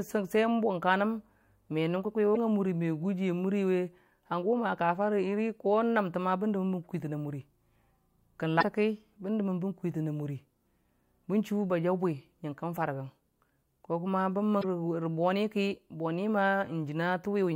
tən bumkanəm m nung kə kwiwʊng a mʊri me gʊji we hangu ma ka fare n amte bənm dəmən kwitənna muri kin laate ki bən dəmən kwitən a mʊri bə chʊ ba jau bwi ngənkən fare gərən bən mək rə boni ki njəna tuwiyʊ